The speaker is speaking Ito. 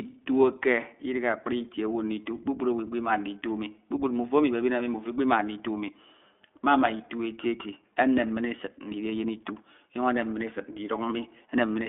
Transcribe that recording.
ito eke akpri itie owu nditu kpukpru ikpima nditu mi. Mmefi emi ibebine mi mmefo ikipima nduta mi. Enun min esid ndidi ndiduñ mi, enem